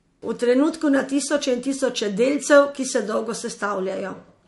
V trenutku, na tisoče in tisoče delcev, ki se dolgo sestavljajo.